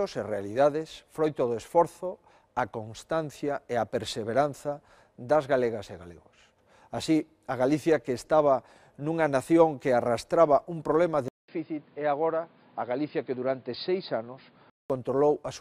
e realidades, froito do esforzo, a constancia e a perseveranza das galegas e galegos. Así, a Galicia que estaba nunha nación que arrastraba un problema de déficit e agora a Galicia que durante seis anos controlou as